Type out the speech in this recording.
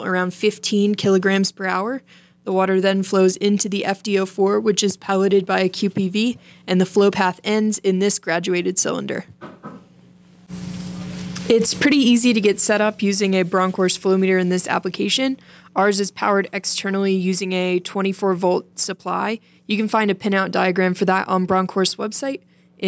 around 15 kilograms per hour. The water then flows into the FDO4, which is piloted by a QPV, and the flow path ends in this graduated cylinder. It's pretty easy to get set up using a Bronkhorst flow meter in this application. Ours is powered externally using a 24 volt supply. You can find a pinout diagram for that on Bronkhorst's website